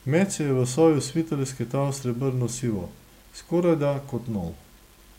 Meč se je v soju svita lesketal srebrnosivo, skorajda kot nov.